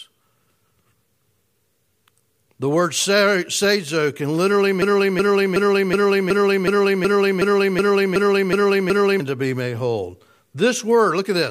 The word sozo can literally mean and to be made whole. This word, look at this,